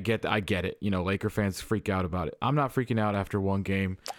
get I get it. You know, Laker fans freak out about it. I'm not freaking out after one game.